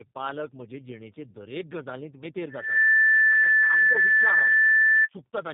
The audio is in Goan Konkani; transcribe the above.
पालक म्हजे जिणेचे दरेक गजालींत मेतेर जातात, हाका सामको वीटला हांव. चुकता